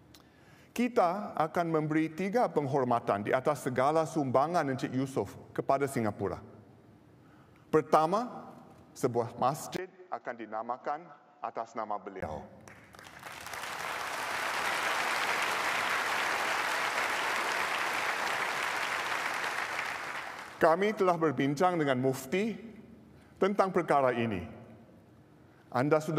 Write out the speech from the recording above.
kita akan memberi tiga penghormatan di atas segala sumbangan Encik Yusof kepada Singapura. Pertama, sebuah masjid akan dinamakan atas nama beliau. Kami telah berbincang dengan mufti tentang perkara ini. Anda sudah